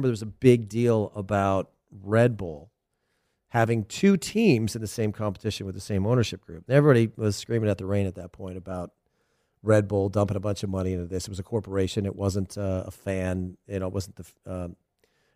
there was a big deal about Red Bull having two teams in the same competition with the same ownership group. Everybody was screaming at the rain at that point about Red Bull dumping a bunch of money into this. It was a corporation. It wasn't uh, a fan. You know, it wasn't the, um,